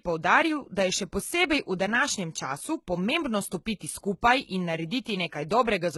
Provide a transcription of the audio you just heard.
poudaril, da je še posebej v današnjem času pomembno stopiti skupaj in narediti nekaj dobrega